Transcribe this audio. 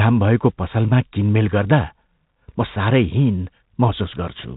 भएको पसलमा किनमेल गर्दा म साह्रै हीन महसुस गर्छु।